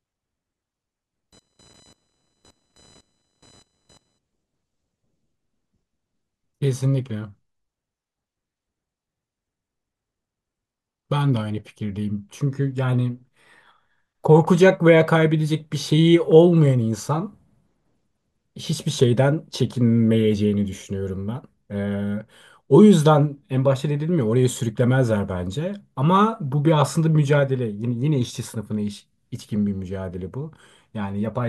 Kesinlikle. Ben de aynı fikirdeyim. Çünkü yani Korkacak veya kaybedecek bir şeyi olmayan insan hiçbir şeyden çekinmeyeceğini düşünüyorum ben. Ee, o yüzden en başta dedim ya oraya sürüklemezler bence. Ama bu bir aslında mücadele. Yine, yine işçi sınıfına iş, içkin bir mücadele bu. Yani yapay